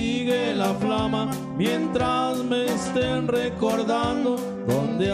sigue la flama mientras me estén recordando donde